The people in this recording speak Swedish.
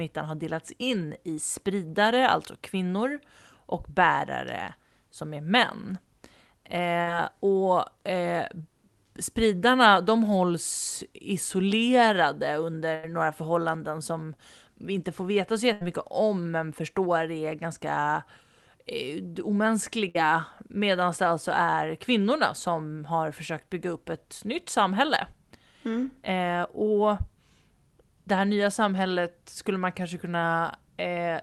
smittan har delats in i spridare, alltså kvinnor, och bärare som är män. Eh, och eh, Spridarna de hålls isolerade under några förhållanden som vi inte får veta så jättemycket om men förstår är ganska eh, omänskliga. Medan det alltså är kvinnorna som har försökt bygga upp ett nytt samhälle. Mm. Eh, och det här nya samhället skulle man kanske kunna eh,